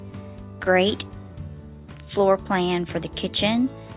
Great floor plan for the kitchen,